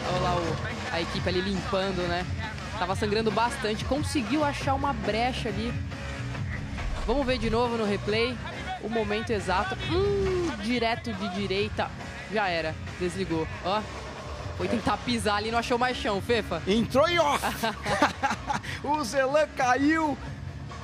olha lá a equipe ali limpando, né? Tava sangrando bastante, conseguiu achar uma brecha ali. Vamos ver de novo no replay o momento exato. Hum, direto de direita, já era, desligou. Ó, foi tentar pisar ali, não achou mais chão, Fefa. Entrou em off! o Zelan caiu,